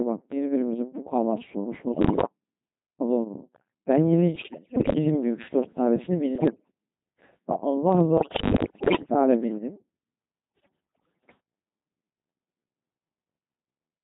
bak birbirimize bu kadar soru sorduk. Tamam mı? Ben yine hiç değilse bildim bir üç dört tanesini bildim. Ben Allah rızası için iki tane bildim.